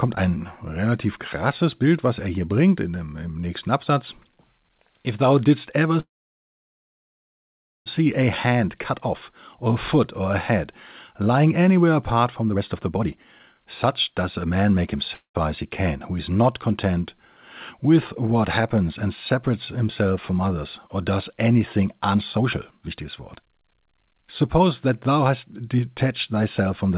kommt ein relativ krasses Bild, was er hier bringt in dem, im nächsten Absatz. If thou didst ever see a hand cut off, or a foot, or a head, lying anywhere apart from the rest of the body, such does a man make himself far as he can, who is not content with what happens and separates himself from others, or does anything unsocial. Wichtiges Wort. Suppose that thou hast detached thyself from the